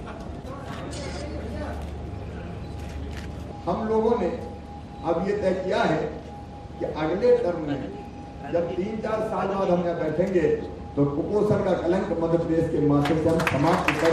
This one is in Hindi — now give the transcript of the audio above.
हम लोगों ने अब ये तय किया है कि अगले टर्म में जब तीन चार साल बाद हम यहाँ बैठेंगे तो कुपोषण का कलंक मध्य प्रदेश के माध्यम से हम समाप्त कर